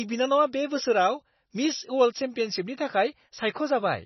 बिनानावा बे बोसोराव मिस अवार्ल्ड चेम्पियनशिपनि थाखाय सायख'जाबाय।